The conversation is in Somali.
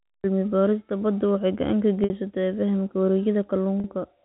Cilmi-baarista badda waxay gacan ka geysataa fahamka wareegyada kalluunka.